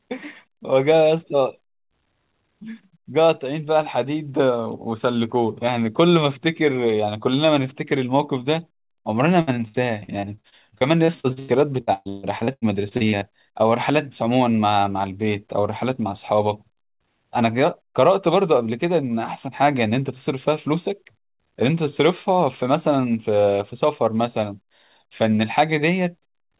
وجا يا اسطى جا قاطعين بقى الحديد وسلكوه يعني كل ما افتكر يعني كلنا ما نفتكر الموقف ده عمرنا ما ننساه يعني وكمان يا اسطى الذكريات بتاع الرحلات المدرسية او الرحلات عموما مع مع البيت او الرحلات مع اصحابك انا جا- قرأت برضه قبل كده ان احسن حاجة ان انت تصرف فيها فلوسك ان انت تصرفها في مثلا في في سفر مثلا فان الحاجة ديت